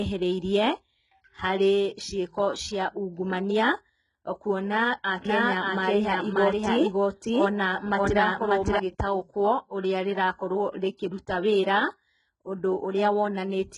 ĩhĩrĩirie harĩ ciĩko cia ungumania, kũona akenya marĩha igoti, ona matirakorwo magĩtaũkwo ũrĩa rĩrakorwo rĩkĩruta wĩra. Ũndũ ũrĩa wonanĩtie